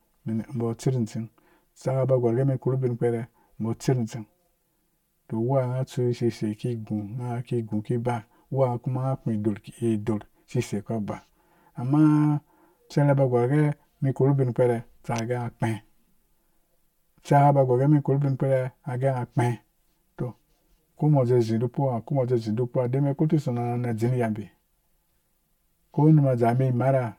bo tsir dzing tsaka ba gorgee bo korhu bin kpɛrɛ bo tsir dzing to wuha ngha tsu si sei ki gu gurghe ki gu kiba ngha kuma ku dor ba sisei kaba amma tserha ba gora gee men korhu bin kpɛrɛ tsaka gee ngha kpee tsaka ba gor gee men korhu bin kpɛrɛ ngha gee ngha kpee to ko nghamo dze zi du kpungha ko nghamo dze zi di kpungha de be karhu tikison na dzin ya bi ko num a dzaa bi imara